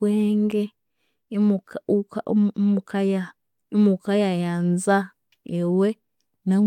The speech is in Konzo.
obwenge, imuka imukayayanza iwe